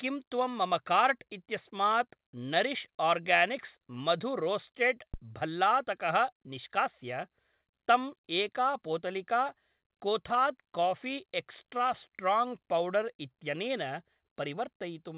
किं त्वं मम काार्ट् इत्यस्मात् नरिश् आर्गानिक्स् मधु रोस्टेड् भल्लातकः निष्कास्य तं एका पोतलिका Kothas coffee extra strong powder इत्यनेन परिवर्तयितुं